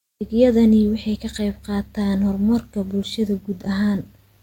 Adeegyadani waxay ka qayb qaataan horumarka bulshada guud ahaan.